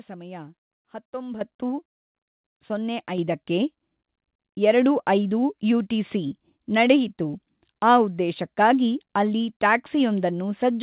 ಸಮಯ ಹತೊಂಬತ್ತು:ಸೊನ್ನೆ ಐದಕ್ಕೆ (ಎರಡು:ಐದು ಯುಟಿಸಿ) ನಡೆಯಿತು, ಆ ಉದ್ದೇಶಕ್ಕಾಗಿ ಅಲ್ಲಿ ಟ್ಯಾಕ್ಸಿಯೊಂದನ್ನು